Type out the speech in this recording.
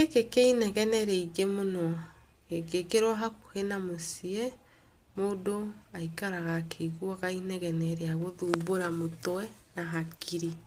gĩkĩ kĩ inegene rĩngĩ mũno kĩngĩkĩrwo hakuhĩ na mũciĩ mũndũ aikaraga akĩiguaga inegene rĩa gũthumbũra mũtwe na hakiri,